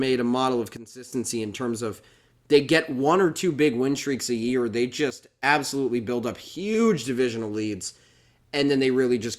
made a model of consistency in terms of they get one or two big win streaks a year. They just absolutely build up huge divisional leads, and then they really just